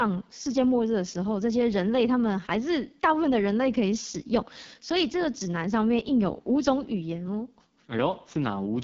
让世界末日的时候，这些人类他们还是大部分的人类可以使用，所以这个指南上面印有五种语言哦。哎呦，是哪五